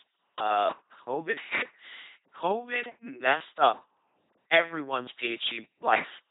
uh, COVID hit. COVID messed up everyone's PhD life,